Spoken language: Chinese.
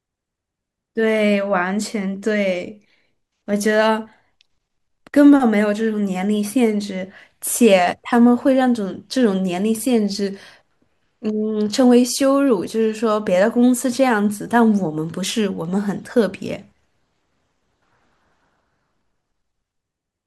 对，完全对。我觉得根本没有这种年龄限制，且他们会让这种这种年龄限制。嗯，称为羞辱，就是说别的公司这样子，但我们不是，我们很特别。